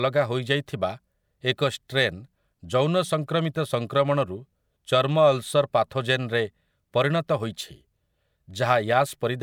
ଅଲଗା ହୋଇଯାଇଥିବା ଏକ ଷ୍ଟ୍ରେନ୍ ଯୌନ ସଂକ୍ରମିତ ସଂକ୍ରମଣରୁ ଚର୍ମ ଅଲ୍ସର୍ ପାଥୋଜେନରେ ପରିଣତ ହୋଇଛି ଯାହା ୟାସ୍ ପରି